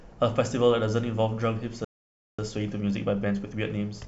A festival that doesn't involve drunk hipsters swaying to music by bands with weird names